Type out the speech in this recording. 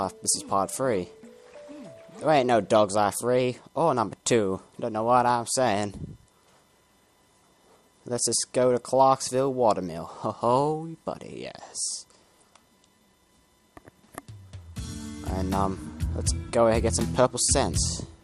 This is part 3. There ain't no Dog's Life 3 or number 2. Don't know what I'm saying. Let's just go to Clarksville Watermill. Ho ho, buddy, yes. And, um, let's go ahead and get some purple scents